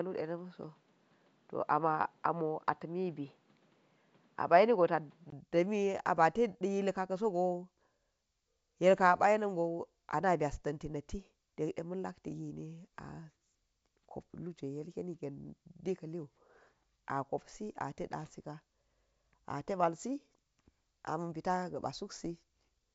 ka̱lu ɗena̱mso, to amma amo a ta̱mi bi, a pa̱ yenigo ta̱ ɗa̱mi abi'a te ɗa ilka̱ kasogo ilka̱ apa̱ yena̱ngo ana̱ bya̱s danti na̱ti yekde ma̱n lakti gini a kop lujewai yelkeni ga̱na̱n ni ka̱liu akopsi ate dasika̱ ate ma̱lsi ama pita̱ ga̱pa̱ suksi